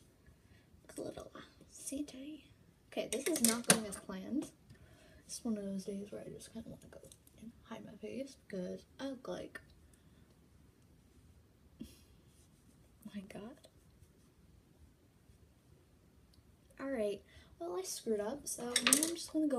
a little CJ. Okay, this is not going as planned. It's one of those days where I just kind of want to go hide my face because I look like my god alright well I screwed up so now I'm just gonna go